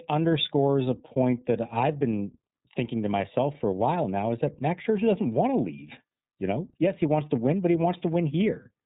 underscores a point that I've been thinking to myself for a while now is that Max Scherzer doesn't want to leave. You know, yes, he wants to win, but he wants to win here.